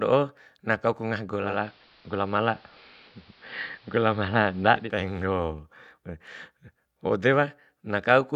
do'o, na kauku ngaha gola, gola mala gola mala, ndadi tenggo. Wau depa na kauku